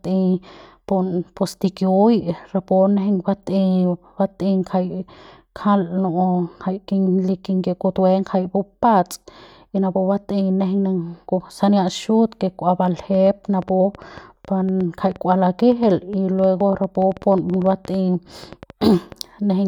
bat'ei pun pu stikiui rapu nejeiñ batei bat'ei ngjai kajal nu'u ngjai li kingie kutue jai bupaps y napu batei nejeiñ kon sania xiut ke kua baljep napu pun jai kua lakejel y luego rapu pun bat'ei nejeiñ